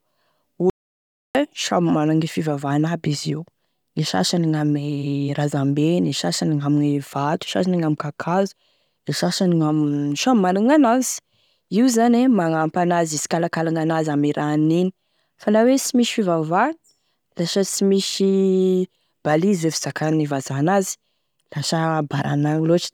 olo e, samy managny e fivavahany aby io, gne sasany ame razambeny, gne sasany ame vato, gne sasany ame kakazo, e sasany ame, samby managny gn'azy, io zany manampy an'azy hisikalakalagny an'azy ame raha aniny, fa la hoe sy misy fivavahany, lasa hoe sy misy balise hoy e fizakane vazaha an'azy lasa baranahagny loatry